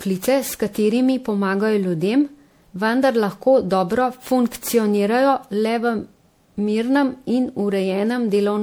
poklice, s katerimi pomagajo ljudem, vendar lahko dobro funkcionirajo le v mirnem in urejenem delovnem